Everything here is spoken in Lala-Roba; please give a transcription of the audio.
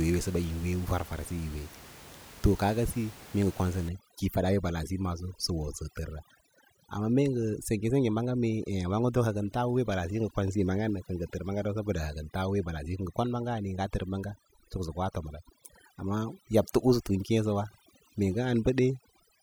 mbə fa far yiwo, to ka nga mee ngə kon sənə kí yi fadaa wee balas siyo maaso siwo sə tər ra amma mee sengge sengge maaga mee wǎǎgə to ka ngə taa u wee balaa siyo kə nga tər maga don saboda ngə taa u wee balas siyo kə ngə kon maga a le nga fər maga soksoko an tomra amma yatoꞌusutu ən keẽ sə bawa mee ngə am bəde